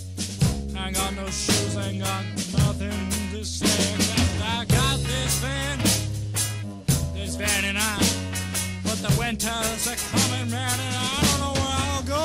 I ain't got no shoes, ain't got nothing to say. Except I got this van, this van and I. But the winters a coming, man, and I don't know where I'll go.